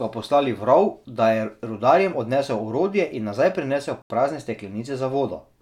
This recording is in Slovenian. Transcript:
ga poslali v rov, da je rudarjem odnesel orodje in nazaj prinesel prazne steklenice za vodo.